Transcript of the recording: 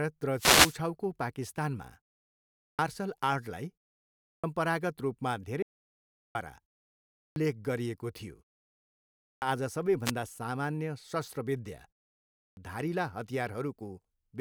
भारत र छेउछाउको पाकिस्तानमा मार्सल आर्टलाई परम्परागत रूपमा धेरै उल्लेख गरिएको थियो, आज सबैभन्दा सामान्य शस्त्र विद्या धारिला हतियारहरूको